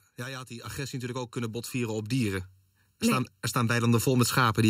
ja, je had die agressie natuurlijk ook kunnen botvieren op dieren. Er, staan, er staan weilanden vol met schapen die